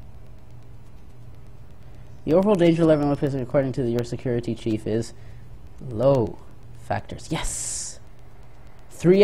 The overall danger level of prison, according to your security chief, is low factors. Yes. Three